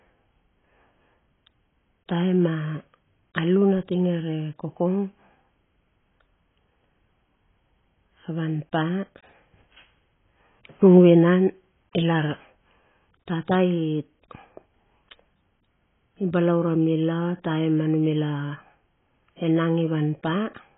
taem a lun atinge re kokong avan pa ilar nung vinan, ilar tata i balaure mila taem enang ivan pa